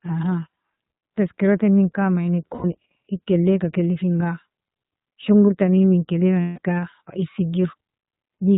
aha tskiratnin kamaenikon hikeleka, kelefinga shongertani minkelenerkia faisigir